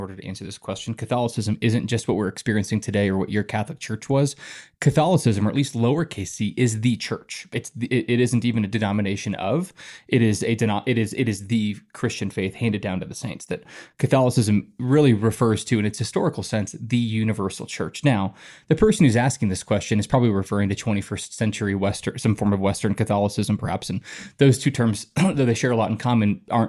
order to answer this question. Catholicism isn't just what we're experiencing today or what your Catholic Church was. Catholicism, or at least lowercase c, is the church. It's the, it isn't even a denomination of. It is a deno- it is it is the Christian faith handed down to the saints. That Catholicism really refers to, in its historical sense, the universal church. Now, the person who's asking this question is probably referring to 21st century Western, some form of Western Catholicism, perhaps. And those two terms, though they share a lot in common, aren't